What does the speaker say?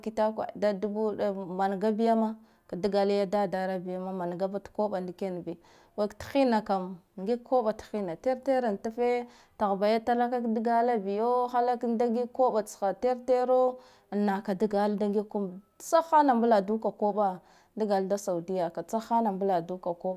kitakwe da dubu wuɗave manga biyama ka dagala ya dadara biya ma ga dadakaba ndik yanbi wek tihinna kam ngiga koɓa tihinna ter tera tafe tah ba ya talaka ka dagala biyo halaka ngiga koba tsha ter tero am naka dagala da ngiga koɓa tsa hana mbladuka koɓa daga lada saudiya ka tsa hana mbuladu ka koɓa